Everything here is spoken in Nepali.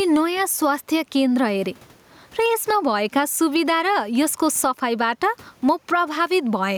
नयाँ स्वास्थ्य केन्द्र हेरेँ र यसमा भएका सुविधा र यसको सफाइबाट म प्रभावित भएँ।